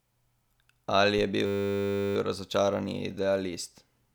Ali je bil razočarani idealist?